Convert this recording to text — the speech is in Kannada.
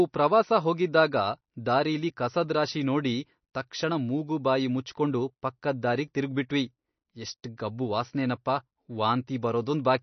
ಪ್ರವಾಸ ಹೋಗಿದ್ದಾಗ ದಾರಿಲಿ ಕಸದ್ ರಾಶಿ ನೋಡಿ ತಕ್ಷಣ ಮುಗು ಬಾಯಿ ಮುಚ್ಕೊಂಡು ಪಕ್ಕದ್ ದಾರಿಗ್ ತಿರುಗ್ಬಿಟ್ವಿ, ಎಷ್ಟ್ ಗಬ್ಬು ವಾಸ್ನೆನಪ, ವಾಂತಿ ಬರೋದೊಂದ್ ಬಾಕಿ.